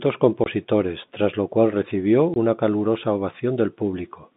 compositores, tras lo cual recibió una calurosa ovación del público.